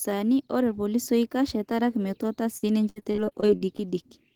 lopisani ore polisi oikash etaraki metwata sininje tilo odikidiki.